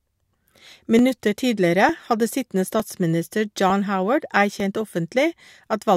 Minutter tidligere hadde sittende statsminister John Howard erkjent offentlig at